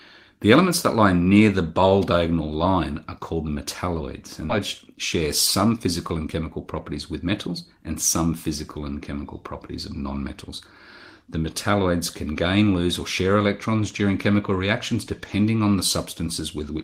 The elements that lie near the bowl diagonal line are called the metalloids, and metalloids share some physical and chemical properties with metals and some physical and chemical properties of nonmetals. The metalloids can gain, lose, or share electrons during chemical reactions depending on the substances with which